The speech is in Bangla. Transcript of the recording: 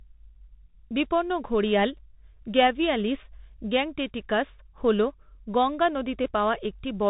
বিপন্ন ঘড়িয়াল গ্যাভিয়ালিস গ্যাংটেটিকাস হল গঙ্গা নদীতে পাওয়া একটি